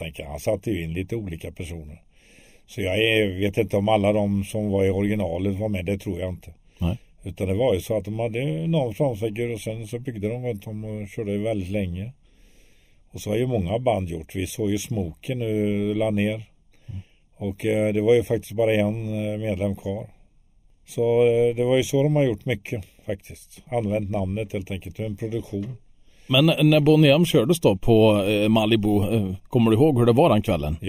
enkelt. Han satte ju in lite olika personer. Så jag är, vet inte om alla de som var i originalet var med, det tror jag inte. Nej. Utan det var ju så att de hade någon framfigur och sen så byggde de runt om och körde väldigt länge. Och så har ju många band gjort. Vi såg ju Smoken nu eh, la ner. Mm. Och eh, det var ju faktiskt bara en eh, medlem kvar. Så eh, det var ju så de har gjort mycket faktiskt. Använt namnet helt enkelt, en produktion. Men när Bonnie kördes då på eh, Malibu, eh, kommer du ihåg hur det var den kvällen?